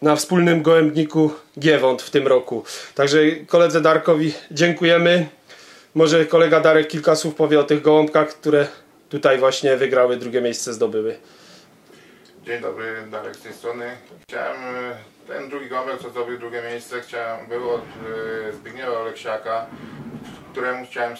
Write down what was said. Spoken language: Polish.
na wspólnym gołębniku Giewont w tym roku. Także koledze Darkowi dziękujemy. Może kolega Darek kilka słów powie o tych gołąbkach, które tutaj właśnie wygrały, drugie miejsce zdobyły. Dzień dobry, Darek z tej strony. Chciałem, e, ten drugi gąbek, co zdobył drugie miejsce, chciałem, był od e, Zbigniewa Oleksiaka, któremu chciałem